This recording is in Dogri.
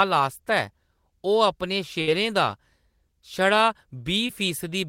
आस्तै, ओह्‌‌ अपने शेयरें दा छड़ा बीह् फीसदी